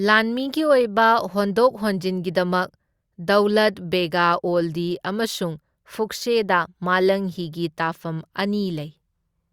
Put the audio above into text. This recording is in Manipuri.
ꯂꯥꯟꯃꯤꯒꯤ ꯑꯣꯏꯕ ꯍꯣꯟꯗꯣꯛ ꯍꯣꯟꯖꯤꯟꯒꯤꯗꯃꯛ ꯗꯧꯂꯠ ꯕꯦꯒ ꯑꯣꯜꯗꯤ ꯑꯃꯁꯨꯡ ꯐꯨꯛꯁꯦꯗ ꯃꯥꯂꯪꯍꯤꯒꯤ ꯇꯥꯐꯝ ꯑꯅꯤ ꯂꯩ꯫